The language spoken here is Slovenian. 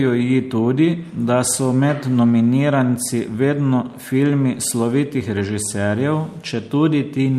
ji tudi, da so med nominiranci vedno filmi slovitih režiserjev, četudi ti